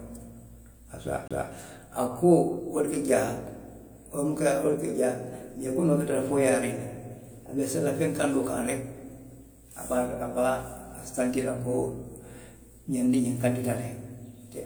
la. A koo, wo le ka jaa. a koo wo le ka jaa. bari konoo ka tara fooyaariŋ ne. niŋ a seleta feŋ kandoo kaŋ reki. a be a, a be a santiri la le ko, ňiŋ de ňiŋ kandita le.